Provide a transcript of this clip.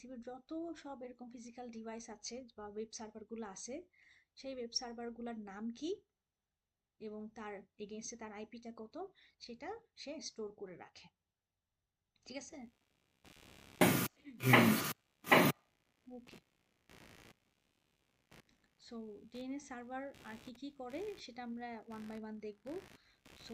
পৃথিবীর যত সব এরকম ফিজিক্যাল ডিভাইস আছে বা ওয়েব সার্ভারগুলো আছে সেই ওয়েব সার্ভারগুলোর নাম কি এবং তার এগেনস্টে তার আইপিটা কত সেটা সে স্টোর করে রাখে ঠিক আছে ওকে সো ডিএনএস সার্ভার আর কি কি করে সেটা আমরা ওয়ান বাই ওয়ান দেখব সো